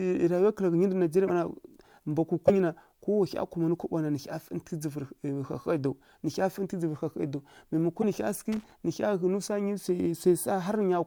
nigeria mma na, mbwa kukula nyi na. Ko wa hya kumanǝ kaɓo na nǝ hya fǝtǝghǝ dzǝvurǝ hahai daw nǝ hya fǝtǝghǝ dzǝvurǝ hahai daw. Mai mako nǝ hya sǝghǝ nǝ hya ghǝnǝ swa ghǝnyi swai swai sá har nǝ nya